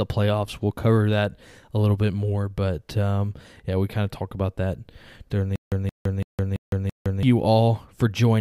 the playoffs, we'll cover that a little bit more. But um, yeah, we kind of talk about that during the you all for joining